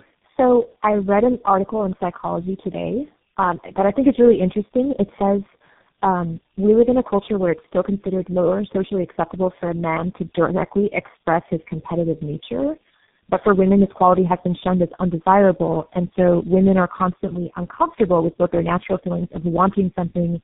so I read an article in Psychology Today um, that I think is really interesting. It says um, we live in a culture where it's still considered more socially acceptable for a man to directly express his competitive nature. But for women, this quality has been shunned as undesirable. And so women are constantly uncomfortable with both their natural feelings of wanting something